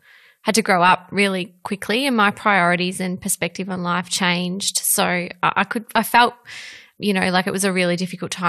had to grow up really quickly, and my priorities and perspective on life changed. So I, I could, I felt, you know, like it was a really difficult time